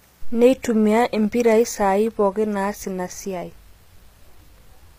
neitumia impirai saai pooki naas ina siai